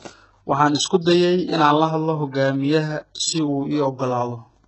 Waxaan isku dayay inaan la hadlo hogaamiyaha si uu ii ogolaado.